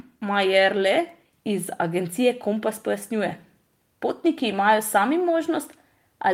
Majerle iz agencije Kompas pojasnjuje: 'Potniki imajo sami možnost, ali